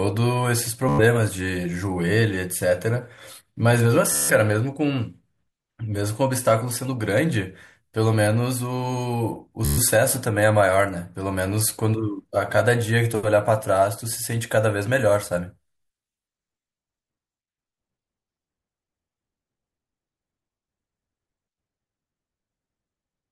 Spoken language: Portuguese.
todos esses problemas de joelho, etc. Mas mesmo assim, cara, mesmo com mesmo com o obstáculo sendo grande, pelo menos o, o sucesso também é maior, né? Pelo menos quando a cada dia que tu olhar pra trás, tu se sente cada vez melhor, sabe?